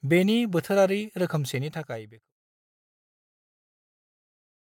बेनि बोथोरारि रोखोमसेनि थाखाय बेखौ "अडिशानि काश्मीर" होन्ना